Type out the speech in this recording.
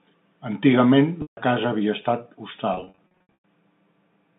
Antigament casa havia estat hostal.